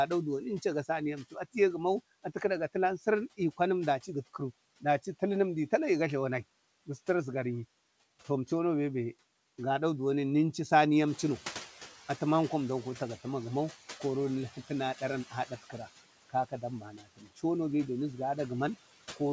daube nənchago gəmau, atiye tamma kadaga talan sərənəm e kwanəm, dachi gət kəru, dachi tələndi tala ayi gaglawanai, gastra azgarani, tom chono beube gaɗau duwon nunchu saniyan chuno, atəmanko əmdau kotutu ma gəmau koro nəlhə ɗaran aɗatkəra, kaka dambanati, əmchono be nazga aɗa gəman